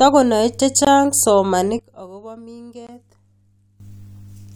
Takonae chechang somanik akobo mingeet